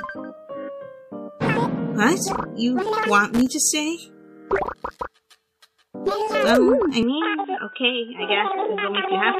yet. What? You want me to say? Um, I mean, okay, I guess. If it'll make you happy,